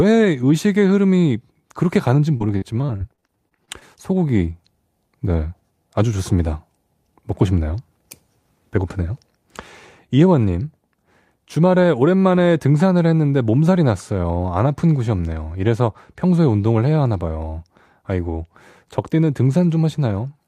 왜 의식의 흐름이 그렇게 가는지 모르겠지만, 소고기, 네, 아주 좋습니다. 먹고 싶네요. 배고프네요. 이혜원님, 주말에 오랜만에 등산을 했는데 몸살이 났어요. 안 아픈 곳이 없네요. 이래서 평소에 운동을 해야 하나 봐요. 아이고, 적대는 등산 좀 하시나요?